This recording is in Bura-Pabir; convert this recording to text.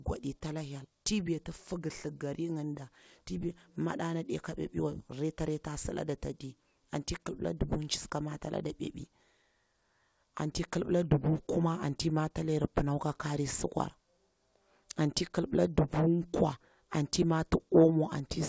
gwaditi da hyel, ti beti figilthi gari nginda madana ɗi ka ɓabiwa reta reta silada ata di, anti kibila dubu chisu ka mata lada bebi, anti kibila dubu kuma anti mata layar pinau ka karir sukwar, anti kibila dubu kwa anti imati omo anti